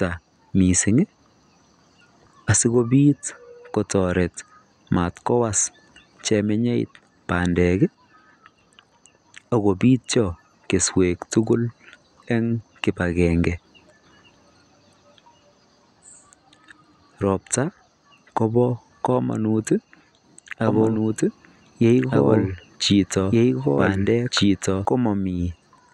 mising sigopit kotoret matkowas cheminei bandek akopityo keswek tugul en kibagengei ropta Kobo komonut kogole komomi